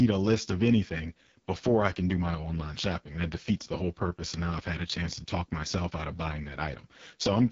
a list of anything before I can do my online shopping. That defeats the whole purpose. And now I've had a chance to talk myself out of buying that item. So I'm